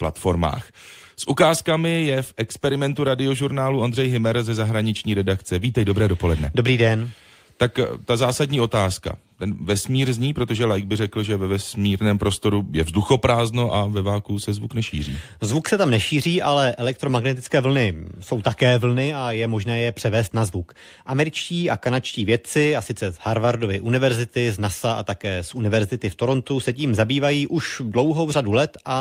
platformách. S ukázkami je v experimentu radiožurnálu Ondřej Himer ze zahraniční redakce. Vítej, dobré dopoledne. Dobrý den. Tak eh, ta zásadní otázka ten vesmír zní, protože laik by řekl, že ve vesmírném prostoru je vzduchoprázdno a ve váku se zvuk nešíří. Zvuk se tam nešíří, ale elektromagnetické vlny jsou také vlny a je možné je převést na zvuk. Američtí a kanadští vědci, a sice z Harvardovy univerzity, z NASA a také z univerzity v Torontu, se tím zabývají už dlouhou řadu let a